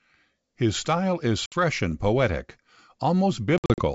His style is fresh and poetic, almost Biblical